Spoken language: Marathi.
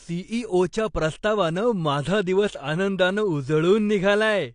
सी.ई.ओ.च्या प्रस्तावानं माझा दिवस आनंदानं उजळून निघालाय.